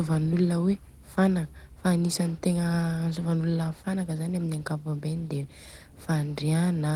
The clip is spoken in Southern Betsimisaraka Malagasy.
antsovan'olona hoe fanaka fa agnisany tegna antsovan olona fanaka zany amin'ny ankapobeny de fandriana